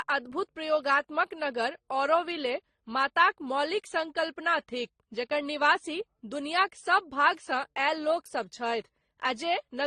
अद्भुत प्रयोगात्मक नगर, ऑरोविले, माताक मौलिक सङ्कल्पना थिक, जकर निवासी दुनियाक सभ भागसँ आयल लोक सब छथि, आ जे